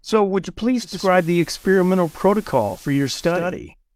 So, would you please describe the experimental protocol for your study?